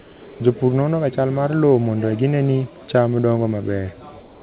Jopur nonoga chal mar lowo mondo gine ni cham dongo maber.